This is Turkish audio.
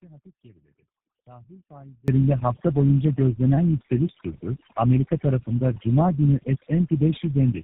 faizlerinde hafta boyunca gözlenen yükseliş sürdü. Amerika tarafında cuma günü S&P 500 endeksi